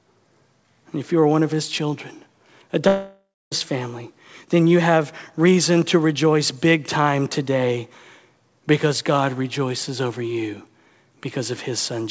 And if you are one of his children, adopted his family, then you have reason to rejoice big time today because God rejoices over you because of his son